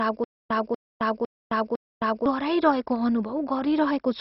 चढाउको डराइरहेको अनुभव गरिरहेको